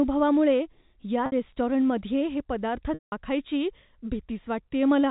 अनुभवामुळे या रेस्टॉरंटमध्ये हे पदार्थ चाखायची भीतीच वाटतेय मला.